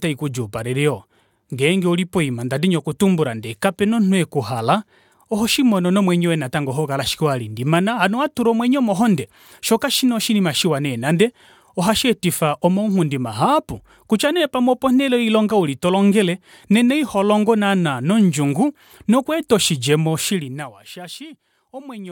ota ikudjuupalele yoo ngeenge ouli poima ndadini okutumbula kapena omunhu ekuhala ohoshimono nomwenyo woye natango ohau kukala ashike walindimana hano watula omwenyo mohonde shoo kashifi nee oshinima shiwa nande nande oha sheetifa omaunghundi mahaapu kutya nee pamwe oponele yoilonga ulipo tolongele nena iholongo naana nondjungu nokweeta oshindjemo shili nawa shaashi omwenyo